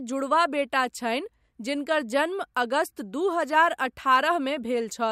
जुड़वाँ बेटा छनि जिनकर जन्म अगस्त दू हजार अठारह मे भेल छल।